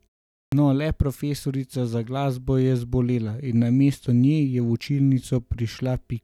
No, le profesorica za glasbo je zbolela in namesto nje je v učilnico prišla